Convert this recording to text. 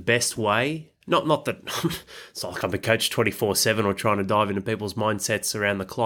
best way. Not, not that it's not like I'm a coach 24 7 or trying to dive into people's mindsets around the clock,